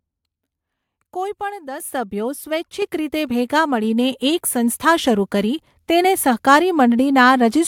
કોઈ પણ દસ સભ્યો સ્વૈચ્છિક રીતે ભેગા મળીને એક સંસ્થા શરૂ કરી તેને સહકારી મંડળીના